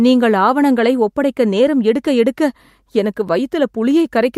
நீங்க ஆவணங்களை ஒப்படைக்க நேரம் எடுக்க எடுக்க எனக்கு வயித்துல புளியைக் கரைக்குது.